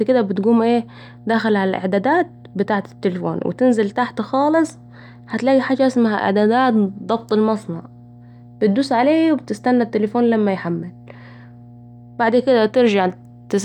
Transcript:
كده بتقوم ايه داخل على الاعدادات بتعت التليفون وتنزل تحت خالص و هتلاقي حاجات اسمها إعدادات ضبط المصنع بتدوس عليها وبتستني التليفون لما يحمل ، بعد كده ترجع